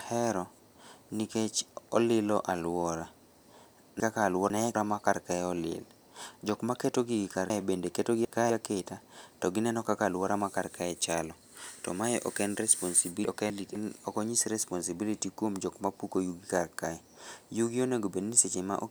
okahero nikech olilo aluora, nee kaka aluora ma karkae olil, jokmaketo gigi karkae bende ketogi aketa to gineno kaka aluora ma karkae chalo, to mae ok en responsibility ok en okonyis responsibility kwom jikmapuko yugi karkae, yugi onegobedni seche ma